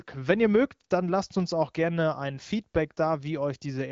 Wenn ihr mögt, dann lasst uns auch gerne ein Feedback da, wie euch diese